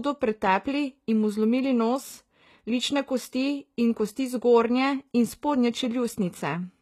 pretepli in mu zlomili nos, lične kosti in kosti zgornje in spodnje čeljustnice.